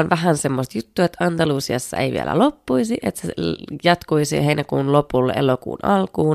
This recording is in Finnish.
vähän semmoista juttua, että Andalusiassa ei vielä loppuisi, että se jatkuisi heinäkuun lopulle elokuun alkuun,